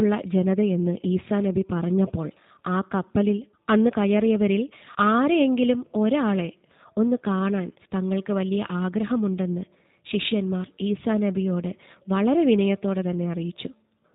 ജനതയെന്ന് ഈസാ നബി പറഞ്ഞപ്പോൾ ആ കപ്പലിൽ അന്ന് കയറിയവരിൽ ആരെയെങ്കിലും ഒരാളെ ഒന്ന് കാണാൻ തങ്ങൾക്ക് വലിയ ആഗ്രഹമുണ്ടെന്ന് ശിഷ്യന്മാർ ഈസാ നബിയോട് വളരെ വിനയത്തോടെ തന്നെ അറിയിച്ചു